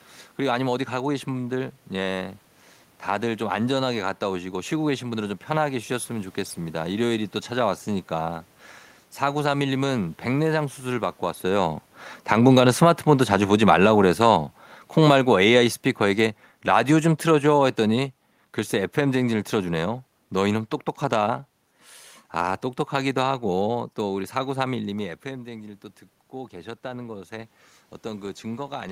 그리고 아니면 어디 가고 계신 분들 예. 다들 좀 안전하게 갔다 오시고 쉬고 계신 분들은 좀 편하게 쉬셨으면 좋겠습니다. 일요일이 또 찾아왔으니까. 4931님은 백내장 수술을 받고 왔어요. 당분간은 스마트폰도 자주 보지 말라고 그래서 콩 말고 AI 스피커에게 라디오 좀 틀어줘 했더니 글쎄 FM 냉진을 틀어주네요. 너희놈 똑똑하다. 아, 똑똑하기도 하고 또 우리 4931님이 FM댕진을 또 듣고 계셨다는 것에 어떤 그 증거가 아닐까